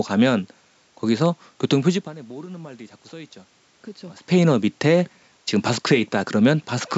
가면 거기서 교통 표지판에 모르는 말들이 자꾸 써 있죠. 그렇죠. 어, 스페인어 밑에 지금 바스크에 있다 그러면